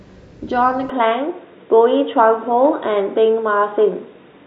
John Clang Boey Chuan Poh and Teng Mah Seng